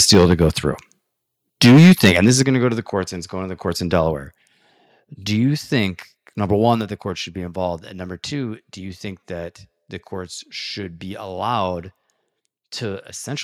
deal to go through. Do you think, and this is going to go to the courts and it's going to the courts in Delaware, do you think, number one, that the courts should be involved? And number two, do you think that the courts should be allowed to essentially